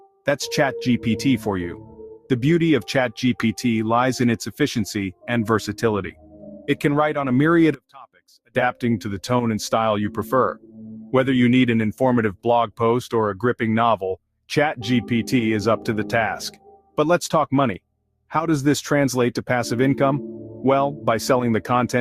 That's ChatGPT for you. The beauty of ChatGPT lies in its efficiency and versatility. It can write on a myriad of topics, adapting to the tone and style you prefer. Whether you need an informative blog post or a gripping novel, ChatGPT is up to the task. But let's talk money. How does this translate to passive income? Well, by selling the content